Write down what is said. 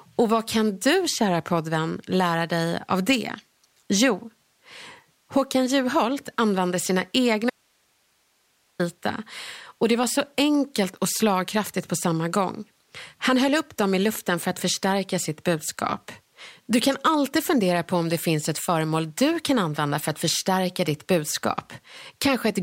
Och vad kan du, kära poddvän, lära dig av det? Jo, Håkan Juholt använde sina egna rekvisita och det var så enkelt och slagkraftigt på samma gång. Han höll upp dem i luften för att förstärka sitt budskap. Du kan alltid fundera på om det finns ett föremål du kan använda för att förstärka ditt budskap. Kanske ett